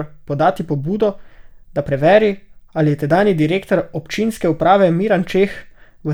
podati pobudo, da preveri, ali je tedanji direktor občinske uprave Miran Čeh v